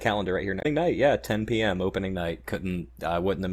calendar right here night, yeah, 10 p.m. Opening night. Couldn't I wouldn't have